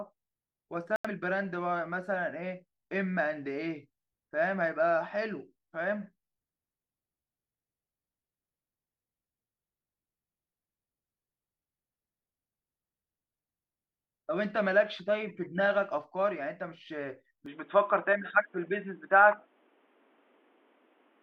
واسمي البراند بقى مثلا ايه ام اند ايه فاهم هيبقى حلو فاهم طب انت مالكش طيب في دماغك افكار يعني انت مش مش بتفكر تعمل حاجه في البيزنس بتاعك